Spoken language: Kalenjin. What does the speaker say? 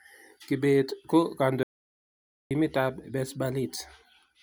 Kibet ko kandoindet timit ab Besbalit